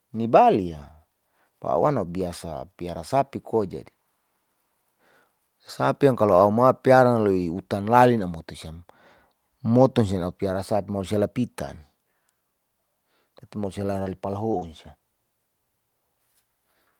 bale'ia, a'u an a'u biasa piara sapi ko jadi sapi yang kalo a'u mau piara leu utan lalin a'u motosiam, motosian a'u piara sapi mau siala pitan musiala palahoun sian